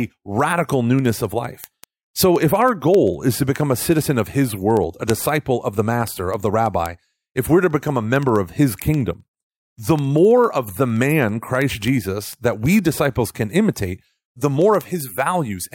radical newness of life. So, if our goal is to become a citizen of his world, a disciple of the master, of the rabbi, if we're to become a member of his kingdom, the more of the man, Christ Jesus, that we disciples can imitate, the more of his values